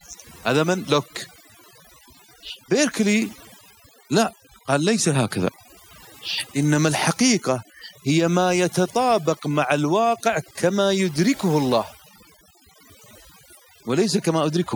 هذا من لوك بيركلي لا قال ليس هكذا انما الحقيقه هي ما يتطابق مع الواقع كما يدركه الله وليس كما ادركه